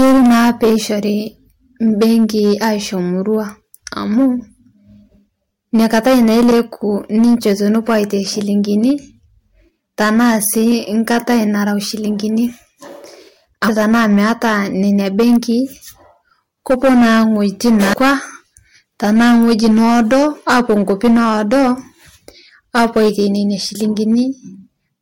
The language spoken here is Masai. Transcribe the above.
Keyerii naa peyiishorii nbenkii ashoo murua amuu nikatai naa eleleku ninche tonopuo aitai shilingini tanaa sii katai narau shilingin,i tanaa meata nenia benkii kopuo naa n'gojitin nalakwa tanaa ng'oji noodo apuo nkopi noodoo apuoo aitai nenia shilingini